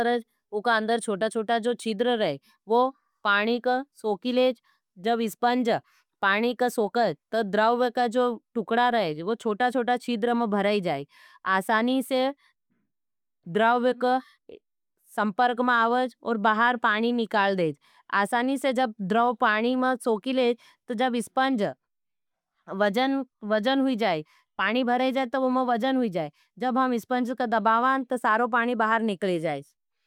करेज, उका अंदर चोटा चोटा चीद्र रहे, वो पाणी का सोकी लेज, जब इस्पन्ज पाणी का सोकेज, तो द्राववे का तुकडा रहे, वो चोटा चोटा चीद्र में भराई जाए। आसानी से द्राववे का संपर कमा आवज और बहार पाणी निकाल देज, आसानी से जब द्राववे पाणी में चोकी लेज, तो जब इस्पन्ज वजन हुई जाए, पाणी भरे जाए, तो वो में वजन हुई जाए, जब हम इस्पन्ज का तो सारों पानी बाहर निकले जाएँ